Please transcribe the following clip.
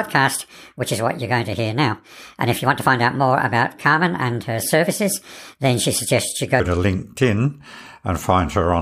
podcast, which is what you're going to hear now. And if you want to find out more about Carmen and her services, then she suggests you go to LinkedIn and find her on